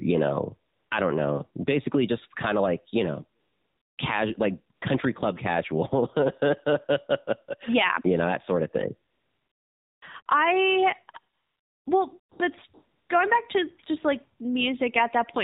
you know I don't know, basically just kind of like you know casual, like country club casual. yeah. You know, that sort of thing. I, well, but going back to just like music at that point